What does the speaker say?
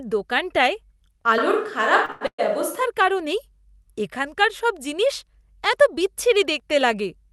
দোকানটায় আলোর খারাপ ব্যবস্থার কারণেই এখানকার সব জিনিস এত বিচ্ছিরি দেখতে লাগে।